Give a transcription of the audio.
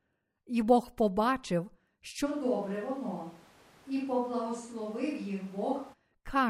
І Бог побачив, що добре воно, і поблагословив їх Бог,